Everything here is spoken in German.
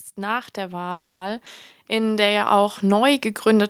nach der Wahl in der ja auch neu gegründete Parteien